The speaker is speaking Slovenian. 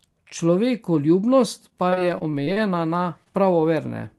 Človekoljubnost pa je omejena na pravoverne.